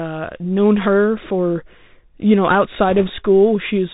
uh, known her for, you know, outside of school. She was